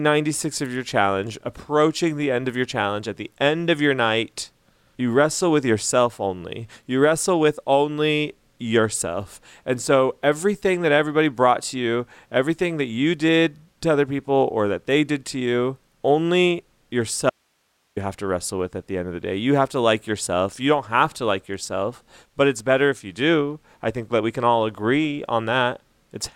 96 of your challenge, approaching the end of your challenge, at the end of your night, you wrestle with yourself only. You wrestle with only yourself. And so everything that everybody brought to you, everything that you did to other people or that they did to you, only yourself you have to wrestle with at the end of the day. You have to like yourself. You don't have to like yourself, but it's better if you do. I think that we can all agree on that. It's